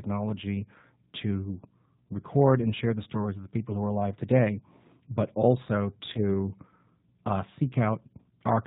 technology to record and share the stories of the people who are alive today, but also to uh, seek out archive